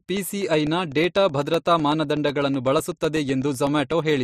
ಪಿಸಿಐನ data ಭದ್ರತಾ ಮಾನದಂಡಗಳನ್ನು ಬಳಸುತ್ತದೆ ಎಂದು ಝೊಮಾಟೊ